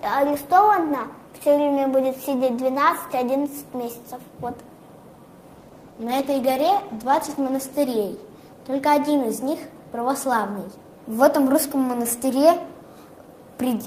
арестована, в тюрьме будет сидеть 12-11 месяцев. Вот. На этой горе 20 монастырей, только один из них православный – в этом русском монастыре